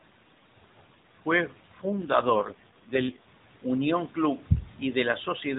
Fue fundador del Unión Club y de la Sociedad